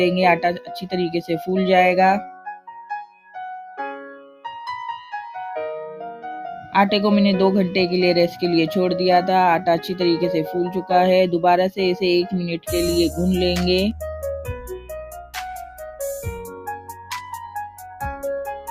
देंगे आटा अच्छी तरीके से फूल जाएगा आटे को मैंने दो घंटे के लिए रेस्ट के लिए छोड़ दिया था आटा अच्छी तरीके से फूल चुका है दोबारा से इसे एक मिनट के लिए गून लेंगे